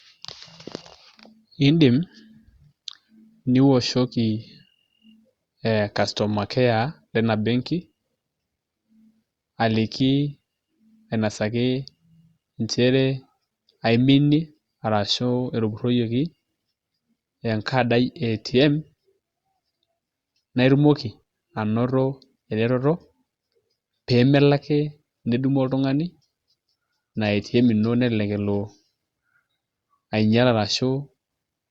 Iindim niwoshoki ee customer care lina benki aliki ainasaki nchere aiminie arashu etupurroyieki enkad ai e ATM naa itumoki anoto eretoto pee melo ake nedumu oltung'ani ina ATM ino nelelek elo ainyial arashu